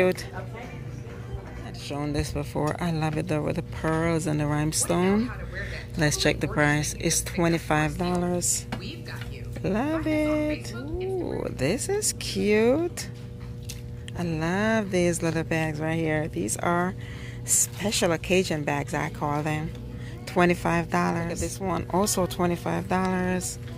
cute. I've shown this before. I love it though with the pearls and the rhinestone. Let's check the price. It's $25. Love it. Ooh, this is cute. I love these little bags right here. These are special occasion bags, I call them. $25. this one, also $25.